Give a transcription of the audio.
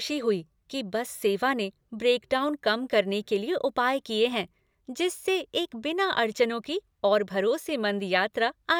खुशी हुई कि बस सेवा ने ब्रेकडाउन कम करने के लिए उपाय किए हैं, जिससे एक बिना अड़चनों की और भरोसेमंद यात्रा